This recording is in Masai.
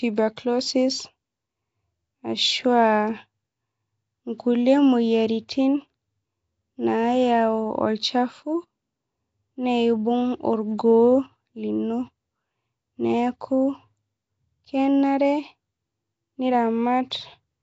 tuberculosis ashua inkulie moyiaritin nayau olchafu neibung orgoo lino neeku kenare niramat